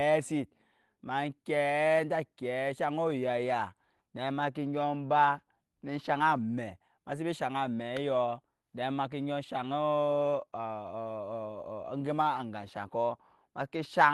sit ma kɛi ja kɛi shang oyaya then maki gyo-ng ba bi shang mɛi masibi shang amɛi yɔ maki gyɔ shang gɛma ajga sha kɔɔ masiki shang